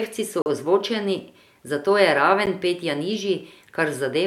Pevci so ozvočeni, zato je raven petja nižji, kar zadeva